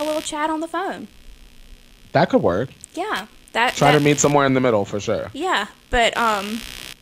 a little chat on the phone that could work yeah that try that, to meet somewhere in the middle for sure yeah but um